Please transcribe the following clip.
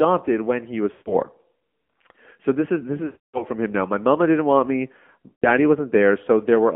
adopted when he was four. So this is this is from him now. My mama didn't want me. My daddy wasn't there, so there were a